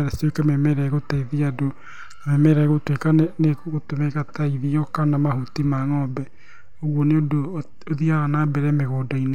cituĩke mĩmera gũteithia andũ na mĩmera ĩgũtuĩka irio kana mahuti ma ng'ombe ũguo nĩ ũndũ ũthiaga na mbere mĩgũnda-inĩ